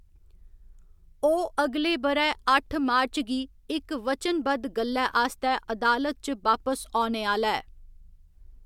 ओह्‌‌ अगले ब'रै अट्ठ मार्च गी इक वचनबद्ध गल्लै आस्तै अदालत च बापस औने आह्‌‌‌ला ऐ।